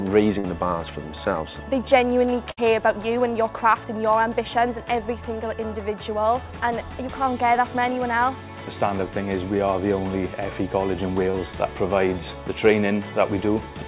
and raising the bars for themselves. They genuinely care about you and your craft and your ambitions and every single individual and you can't get that from anyone else. The standout thing is we are the only FE college in Wales that provides the training that we do